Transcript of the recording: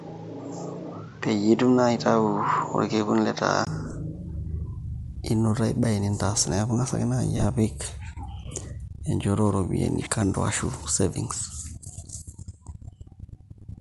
peyie itum aitayu orkekun otaa inoto ai baye nintaas neeku ing'as ake naai apik enchoto ooropiyiani kando ashu savings.